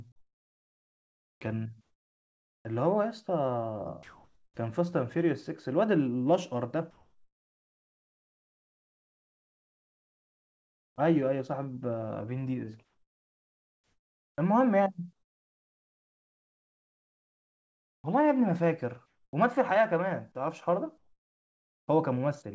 كان اللي هو يا اسطى كان فاست اند فيوريوس 6 الواد الاشقر ده ايوه ايوه صاحب آه، فين ديزل المهم يعني والله يا ابني ما فاكر ومات في الحقيقه كمان ما تعرفش الحوار ده هو كممثل